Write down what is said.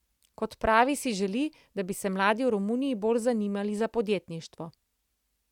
Kot pravi, si želi, da bi se mladi v Romuniji bolj zanimali za podjetništvo.